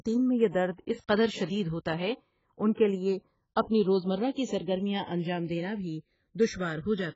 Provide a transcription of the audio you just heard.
میں یہ درد اس قدر شدید ہوتا ہے ان کيلئے اپنی روزمرّہ کی سرگرمياں انجام دينا بهی دشوار ہوجاتا